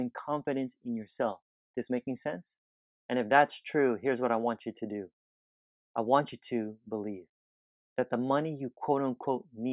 confidence in yourself. This making sense? And if that's true, here's what I want you to do. I want you to believe that the money you quote unquote